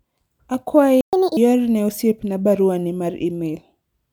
akwayi ni ior ne osiepna baruani mar email